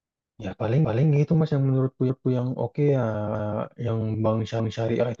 Ya paling gitu mas yang menurutku yang oke ya yang bank syariah itu